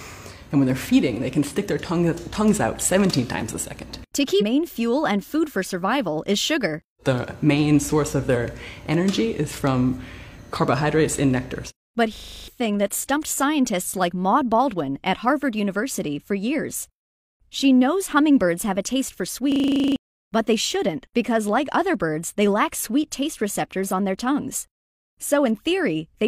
And when they're feeding, they can stick their tongue, tongues out 17 times a second. To keep main fuel and food for survival is sugar. The main source of their energy is from carbohydrates in nectars. But thing that stumped scientists like Maude Baldwin at Harvard University for years. She knows hummingbirds have a taste for sweets, but they shouldn't because, like other birds, they lack sweet taste receptors on their tongues. So, in theory, they